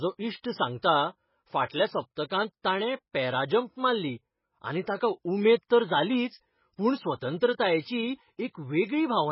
इश्ट सांगता, फाटल्या सप्तकांत ताणे पॅराजंप माल्ली आनी ताका उमेद तर जालीच, पूण स्वतंत्रतायेचीय एक वेगळी भावना